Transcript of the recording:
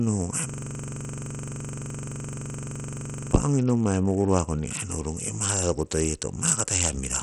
nohungong ong aii impa ongi nommai noi mukuruwaku ningii nuhurungong mahkata toku toyi'hetong, mahkata hiya mirahu,